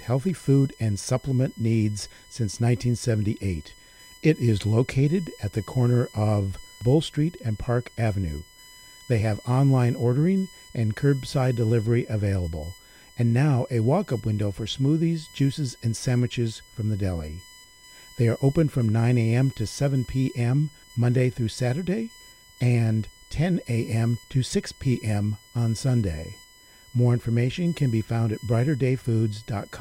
healthy food and supplement needs since 1978. It is located at the corner of Bull Street and Park Avenue. They have online ordering and curbside delivery available, and now a walk up window for smoothies, juices, and sandwiches from the deli. They are open from 9 a.m. to 7 p.m. Monday through Saturday and 10 a.m. to 6 p.m. on Sunday. More information can be found at brighterdayfoods.com.